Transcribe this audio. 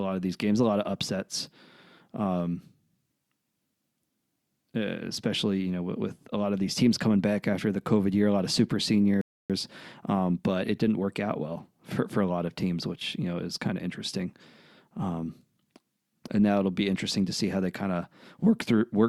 lot of these games, a lot of upsets, um, uh, especially you know with, with, a lot of these teams coming back after the COVID year, a lot of super seniors. Um, but it didn't work out well for, for a lot of teams, which you know is kind of interesting. Um, and now it'll be interesting to see how they kind of work through work